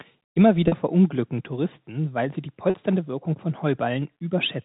Immer wieder verunglücken Touristen, weil sie die polsternde Wirkung von Heuballen überschätzen.